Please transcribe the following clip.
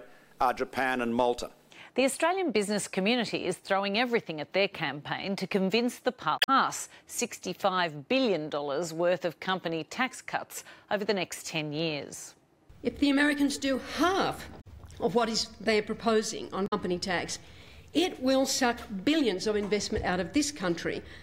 are Japan and Malta. The Australian business community is throwing everything at their campaign to convince the Parliament pass $65 billion worth of company tax cuts over the next 10 years. If the Americans do half of what is they're proposing on company tax, it will suck billions of investment out of this country,